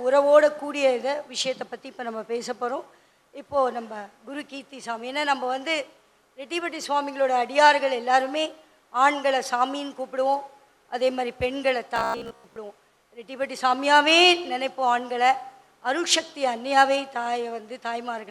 உறவோட கூடிய இதை விஷயத்தை பற்றி இப்போ நம்ம பேச போகிறோம் இப்போது நம்ம குரு கீர்த்தி சாமி ஏன்னா நம்ம வந்து ரெட்டிபட்டி சுவாமிகளோட அடியார்கள் எல்லாருமே ஆண்களை சாமின்னு கூப்பிடுவோம் அதே மாதிரி பெண்களை தாயின்னு கூப்பிடுவோம் ரெட்டிபட்டி சாமியாகவே நினைப்போம் ஆண்களை அருள்சக்தி அன்னியாவே தாயை வந்து தாய்மார்களை